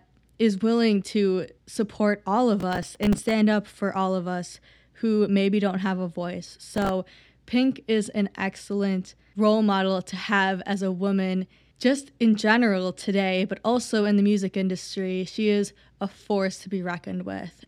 is willing to support all of us and stand up for all of us who maybe don't have a voice. So, Pink is an excellent role model to have as a woman, just in general today, but also in the music industry. She is a force to be reckoned with,